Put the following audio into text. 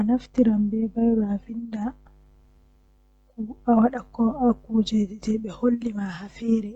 amma ko handi lorna hakkilo masin kanjum woni hakkila be ummatoore